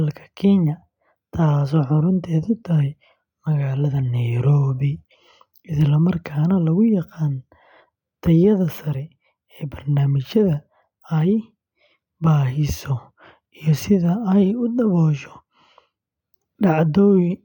dalka Kenya, taasoo xarunteedu tahay magaalada Nairobi, isla markaana lagu yaqaan tayada sare ee barnaamijyada ay baahiso iyo sida ay u daboosho